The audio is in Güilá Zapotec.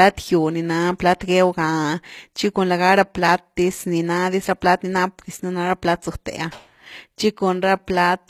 plat gyw ni na plat geu ga ah tchi cun la ga ra plat diz ni na diz ra p´lat ni nap diz nú ah ni na ra plat xëthe ah tchi cun ra plat